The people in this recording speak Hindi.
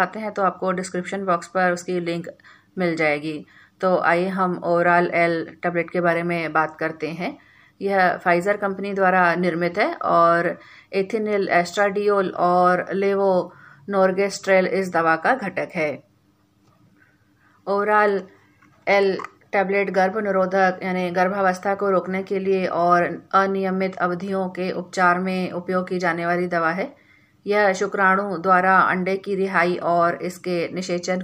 चाहते हैं तो आपको डिस्क्रिप्शन बॉक्स पर उसकी लिंक मिल जाएगी तो आइए हम ओवरऑल एल टैबलेट के बारे में बात करते हैं यह फाइज़र कंपनी द्वारा निर्मित है और एथिनिल एस्ट्राडियोल और लेवो नॉर्गेस्ट्रेल इस दवा का घटक है ओवरऑल एल टैबलेट गर्भ निरोधक यानी गर्भावस्था को रोकने के लिए और अनियमित अवधियों के उपचार में उपयोग की जाने वाली दवा है यह शुक्राणु द्वारा अंडे की रिहाई और इसके निषेचन